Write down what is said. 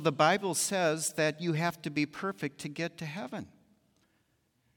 the Bible says that you have to be perfect to get to heaven.